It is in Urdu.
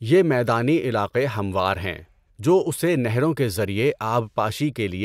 یہ میدانی علاقے ہموار ہیں جو اسے نہروں کے ذریعے آبپاشی کے لیے